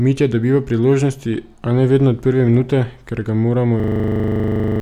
Mitja dobiva priložnosti, a ne vedno od prve minute, ker ga moramo